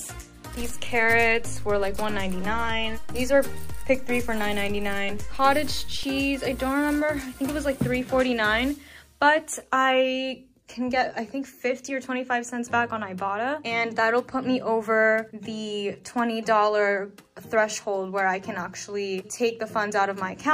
These carrots were like 1.99. These are pick three for 9.99. Cottage cheese, I don't remember. I think it was like 3.49, but I can get, I think, 50 or 25 cents back on Ibotta. And that'll put me over the $20 threshold where I can actually take the funds out of my